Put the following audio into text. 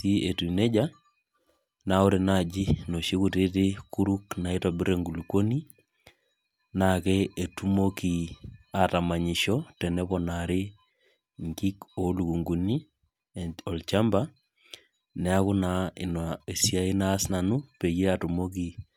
sii etiu neija naa ore naji noshi kutiti kuruk naitobirr enkulukuoni naake etumoki atamanyisho teneponari inkik olukunguni [ehn] olchamba neaku naa ina esiai naas nanu peyie atumoki